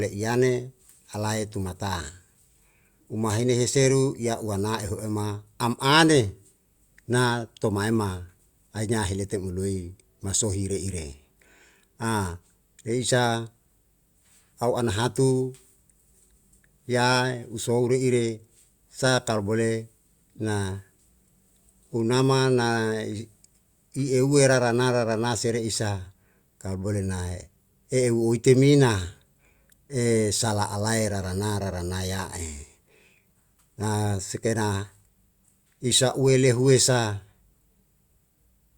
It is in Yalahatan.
iyane alae tumata'a uma hene heseru ya'u u ana ehu ema am ane na toaema ahirnya a hilitem ului masohi re ire re isa au ana hatu yae u sou re ire sa kalu bole na unama na i eue raran rarana sere isa kalu bole nae e u etemina e sala alae rarana rarana ya'e na seke na i sa ue lehue sa